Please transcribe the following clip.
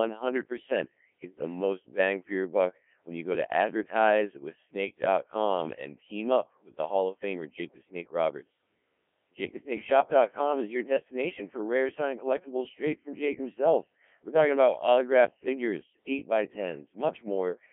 100% get the most bang for your buck when you go to advertise with snake.com and team up with the Hall of Famer Jake the Snake Roberts. JakeTheSnakeShop.com is your destination for rare signed collectibles straight from Jake himself. We're talking about autograph figures, 8 by 10s much more.